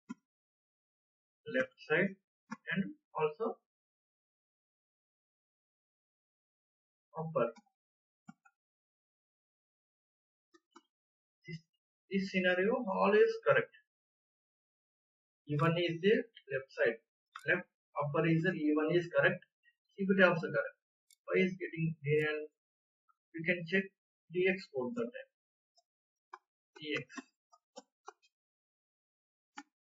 left side and also upper this, this scenario all is correct even is the left side left upper is the even is correct secret also correct y is getting and We can check dx for the time dx